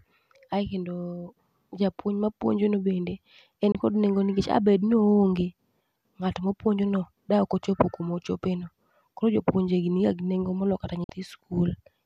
Ae kendo japuonj mapuonjo no bende en kod nengo nikech a bed ni oonge ng'at mopuonjono daokochopo kuma ochopeno. Koro jopuonjegi niga gi nengo moloyo kata nyithi sikul